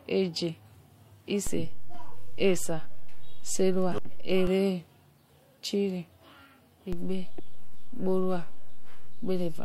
echie ese. esa. se hiwa, ele, echiri egbe, egbe-lua, egbe-eva